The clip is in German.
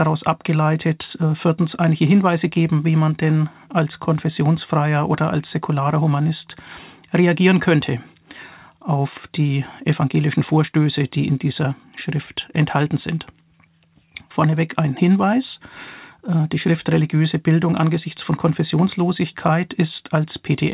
daraus abgeleitet äh, viertens einige Hinweise geben, wie man denn als konfessionsfreier oder als säkularer Humanist reagieren könnte auf die evangelischen Vorstöße, die in dieser Schrift enthalten sind. Vorneweg ein Hinweis. Äh, die Schrift Religiöse Bildung angesichts von Konfessionslosigkeit ist als PDF